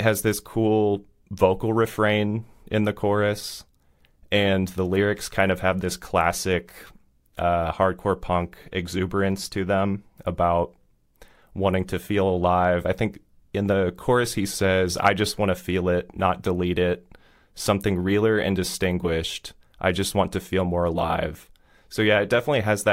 has this cool vocal refrain in the chorus, and the lyrics kind of have this classic uh, hardcore punk exuberance to them about wanting to feel alive. I think in the chorus, he says, I just want to feel it, not delete it, something realer and distinguished. I just want to feel more alive. So, yeah, it definitely has